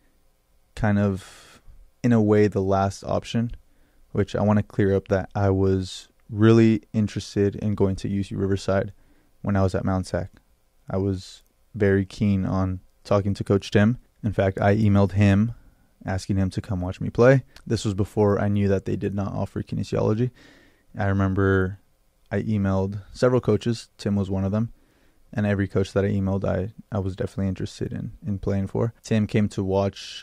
kind of, in a way, the last option, which I want to clear up that I was really interested in going to UC Riverside when I was at Mount SAC. I was very keen on talking to Coach Tim. In fact, I emailed him asking him to come watch me play. This was before I knew that they did not offer kinesiology. I remember I emailed several coaches, Tim was one of them, and every coach that I emailed I, I was definitely interested in in playing for. Tim came to watch